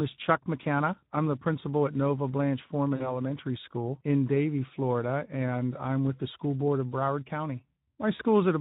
is Chuck McCanna. I'm the principal at Nova Blanche Forman Elementary School in Davie, Florida, and I'm with the School Board of Broward County. My school is at